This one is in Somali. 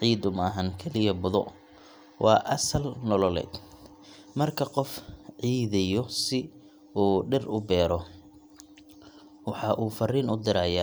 Ciiddu ma ahan kaliya budo; waa asal nololeed. Marka qof ciideeyo si uu dhir u beero, waxa uu farriin u dirayaa